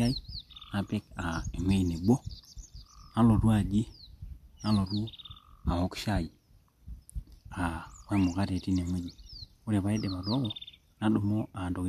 napik aa ewueji nebo nalotu aji nalotu aok shai aa wemukate tine wueji ore paidip atooko nadumu aa intokitin